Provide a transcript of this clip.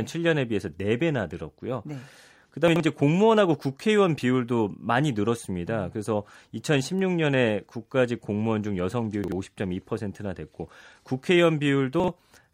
2007년에 비해서 4배나 늘었고요. 네. 그다음에 이제 공무원하고 국회의원 비율도 많이 늘었습니다. 음. 그래서 2016년에 국가직 공무원 중 여성 비율이 50.2%나 됐고 국회의원 비율도